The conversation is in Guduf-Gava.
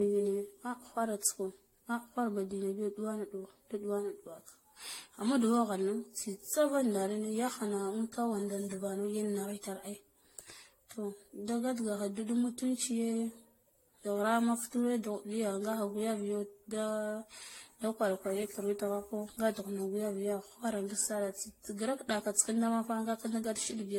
mene ghwiraske ah ghwaraba dina bi duwana ɗuwa da ɗuwana ɗuwaka amma dughwa ghanno tsitsa vandareno yaghno intawe nda nduvano yan nagha tar ai toh gaɗ gagha mutunciye ghre ‘ghema futureh dugh biya gakha guyar guyar da kwar kware ya tugho tugho ko ga dughnabi ghware da sa grak ɗa ka tsikinda fa mafa ngaka da gat shiɗa biya